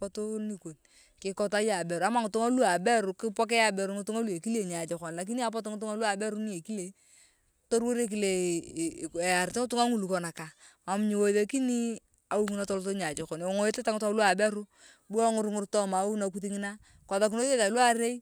potu nikon kikata yong ama ngitunga lua aberu kipokea aberu ngitunga lua ekile niajokon lakini apotu ngitunnga lua aberu ni ekile toruwor ekile eyaarit ngitunga ngulu konaka mam nyiwethikini awi ngina tolot niajokon engoyete ta ngitunga lua aberu bu engurngur toroma awi nakusi ngina ekathokinathio eeth aluarei